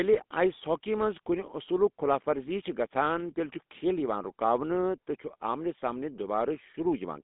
آئس hockey منٛز کُنہِ اصوٗلُک خلاف ورزی چھِ گژھَان، تیٚلہِ چھُ کھیل یِوان رُکاونہٕ تہٕ چھُ آمنے سامنے دوبارٕ شروٗع یِوان